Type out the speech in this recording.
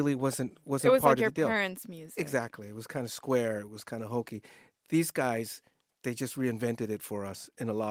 really wasn't wasn't was part like of the deal parents music exactly it was kind of square it was kind of hokey these guys they just reinvented it for us in a lot